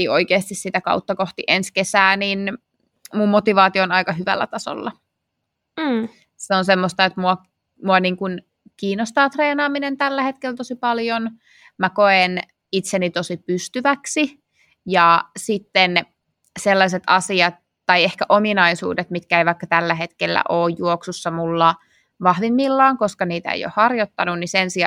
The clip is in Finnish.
oikeasti sitä kautta kohti ensi kesää, niin mun motivaatio on aika hyvällä tasolla. Mm. Se on semmoista, että mua, mua niin kuin kiinnostaa treenaaminen tällä hetkellä tosi paljon. Mä koen itseni tosi pystyväksi ja sitten sellaiset asiat tai ehkä ominaisuudet, mitkä ei vaikka tällä hetkellä ole juoksussa mulla vahvimmillaan, koska niitä ei ole harjoittanut, niin sen sijaan,